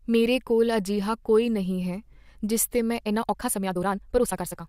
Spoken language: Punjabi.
ਮੇਰੇ ਕੋਲ ਅਜਿਹਾ ਕੋਈ ਨਹੀਂ ਹੈ ਜਿਸ 'ਤੇ ਮੈਂ ਇਨ੍ਹਾਂ ਔਖੇ ਸਮਿਆਂ ਦੌਰਾਨ ਭਰੋਸਾ ਕਰ ਸਕਾਂ।